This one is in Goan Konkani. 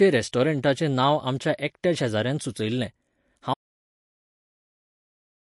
रॅस्टॉरेंटाचें नांव आमच्या एकट्या शेजाऱ्यान सुचयिल्लें. हांव